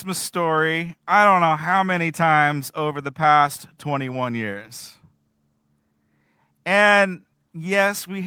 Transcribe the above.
story, I don't know how many times over the past 21 years. And yes, we